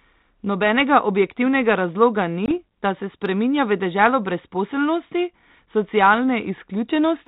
Nobenega objektivnega razloga ni, da se spreminja v deželo brezposelnosti, socialne izključenosti